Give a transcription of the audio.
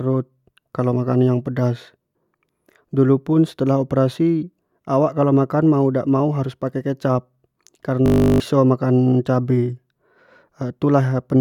perut kalua makan yang pedas, dulu pun setelah operasi awak, kalau makan mau dak mau harus pake kecap, kareno biso makan cabe, itu lah